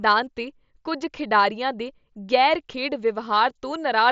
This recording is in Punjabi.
ਮੈਦਾਨ 'ਤੇ ਕੁੱਝ ਖਿਡਾਰੀਆਂ ਦੇ ਗ਼ੈਰ ਖੇਡ ਵਿਵਹਾਰ ਤੋਂ ਨਾਰਾਜ਼